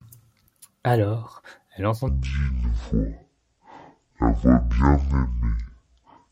Alors elle entendit une voix, la voix bien-aimée,